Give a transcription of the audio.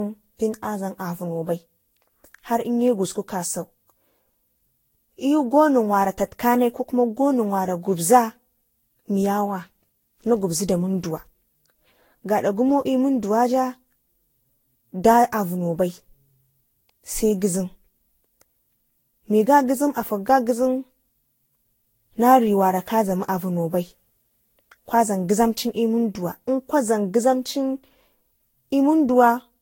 a dlam a punoba i har inye kusku kasau iyu gonen wara tatka nai kokuma gonen wara gubza miyawa na gubze da munduwa gada gumo i'munduwaja da apuno bai sai ngizem miiga ngizem afukga ngizem nariwara ka dlam apino bai kwam ngizamcin i'munduw